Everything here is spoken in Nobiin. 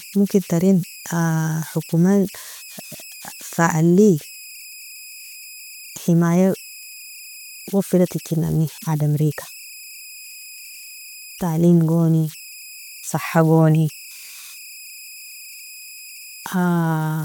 momkin tarin hokoman fa alie himaya wafiratijinani adamiriga, talimgoni, sahagoni,